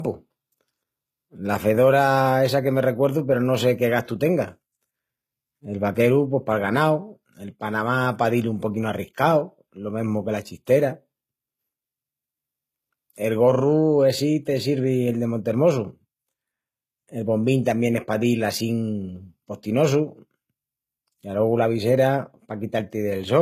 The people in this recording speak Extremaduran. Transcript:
la fedora essa que me recuerdu pero no sé qué gastu tenga, el vaqueru pos pal ganau, el panamá pa dil un poquinu arriscau lo mesmu que la chistera, el gorru essi te sirvi el de Montermosu, el bombín es tamién pa dil assín postinosu, i alogu la visera pa quital-ti del